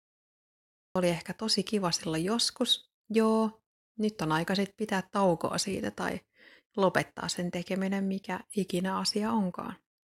oli ehkä tosi kiva sillä joskus. Joo, nyt on aika sitten pitää taukoa siitä tai lopettaa sen tekeminen, mikä ikinä asia onkaan,